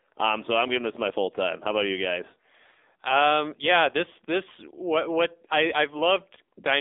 Um, so I'm giving this my full ten. How about you guys? Um, yeah, this this what what I I've loved Daniel